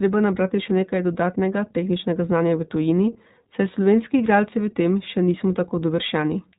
treba nabrati še nekaj dodatnega tehničnega znanja v tujini, saj slovenski igralci v tem še nismo tako dovršeni.